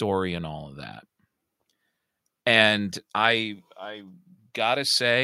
story and all of that? And I I got to say